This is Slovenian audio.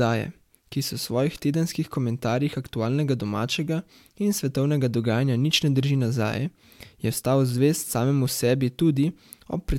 oddaje, ki se v svojih tedenskih komentarjih aktualnega domačega in svetovnega dogajanja nič ne drži nazaj, je ostal zvest samemu sebi tudi ob